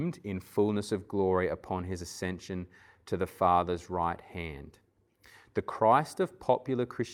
in fullness of glory upon his ascension to the Father's right hand. The Christ of popular